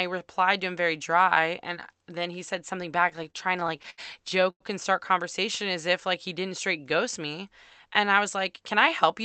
replied to him very dry, and then he said something back, like trying to like joke and start conversation as if like he didn't straight ghost me, and I was like, Can I help you